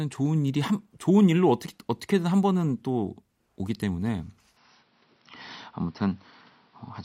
좋은 일이 한, 좋은 일로 어떻게 어떻게든 한 번은 또 오기 때문에 아무튼 어,